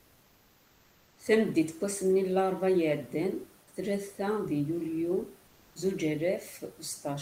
Tameddit n wass-nni n larebɛa i iɛeddan, tlata deg yulyu zuǧ alaf u seεṭac.